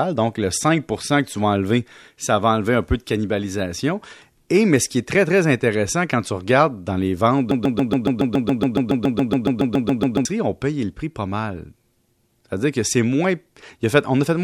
Donc, le 5 que tu vas enlever, ça va enlever un peu de cannibalisation. Et, mais ce qui est très, très intéressant quand tu regardes dans les ventes de épiceries ont payé le prix pas mal. C'est-à-dire que c'est moins. a fait, on a fait